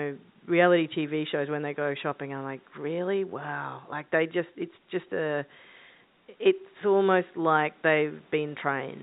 reality TV shows when they go shopping and I'm like really wow like they just it's just a it's almost like they've been trained